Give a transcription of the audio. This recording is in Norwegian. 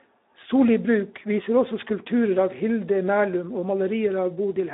Soli Brug viser også skulpturer av Hilde Mæhlum og malerier av Bodil